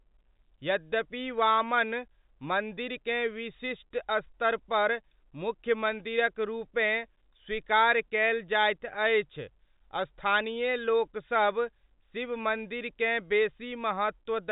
यद्यपि वामन मन्दिरकेँ विशिष्ट स्तरपर मुख्य मन्दिरक रूपेँ स्वीकार कयल जाइत अछि, स्थानीय लोकसब शिव मन्दिरकेँ बेसी महत्व